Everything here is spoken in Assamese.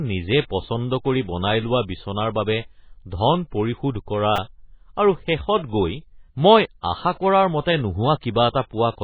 নিজে পচন্দ কৰি বনাই লোৱা বিছনাৰ বাবে ধন পৰিশোধ কৰা আৰু শেষত গৈ মই আশা কৰাৰ মতে নোহোৱা কিবা এটা পোৱা